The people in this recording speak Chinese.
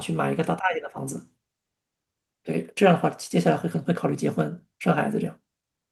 去买一个大大一点的房子。对，这样的话，接下来会可能会考虑结婚、生孩子这样，